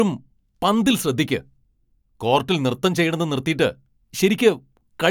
പന്തിൽ ശ്രദ്ധിയ്ക്ക്! കോർട്ടിൽ നൃത്തം ചെയ്യണത് നിർത്തിട്ട് ശരിയ്ക്ക്